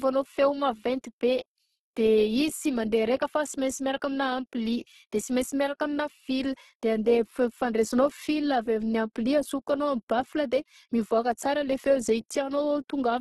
feo maventy be de izy sy mandea raika fa sy mainsy miaraka aminà ampli de sy mainsy miaraka aminà fila de andeha faf- ampifandraisinao, fila avy amin'ny ampli a asofokanao amy bafla de mivaoka tsara le feo zay itianao tongavana